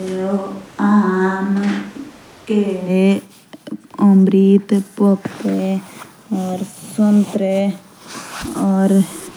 आम, एसईओ, केडे, अमृत, पपीते या सैंट्रे।